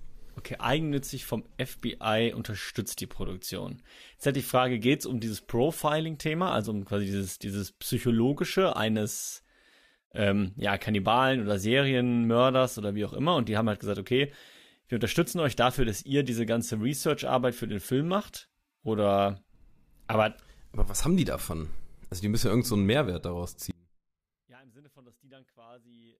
Okay, eigennützig vom FBI unterstützt die Produktion. Jetzt hat die Frage, geht es um dieses Profiling-Thema, also um quasi dieses, dieses psychologische eines ähm, ja, Kannibalen oder Serienmörders oder wie auch immer. Und die haben halt gesagt, okay, wir unterstützen euch dafür, dass ihr diese ganze Research-Arbeit für den Film macht. Oder aber. Aber was haben die davon? Also die müssen ja irgendeinen so einen Mehrwert daraus ziehen.